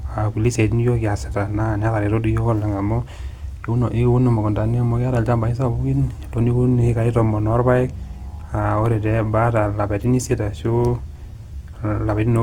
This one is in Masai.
naa nkulie siatin iyiok kiasita netareto dii siiyiok amu, iun imukuntani amu kiata ilchambai sapukin, iun ihekai tomon olpaek, ore peebaya ilapaitin isiet ashu ilapaitin